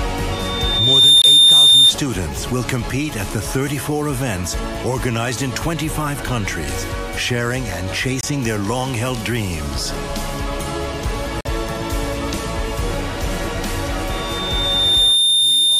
more than 8,000 students will compete at the 34 events organized in 25 countries, sharing and chasing their long-held dreams. We are